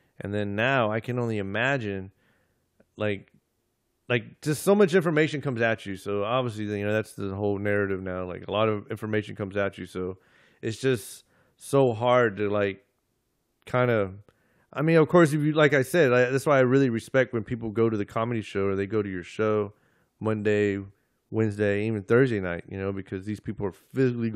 And then now I can only imagine like like just so much information comes at you. So obviously, you know, that's the whole narrative now. Like a lot of information comes at you. So it's just so hard to like kind of I mean, of course, if you like I said, I, that's why I really respect when people go to the comedy show or they go to your show Monday, Wednesday, even Thursday night, you know, because these people are physically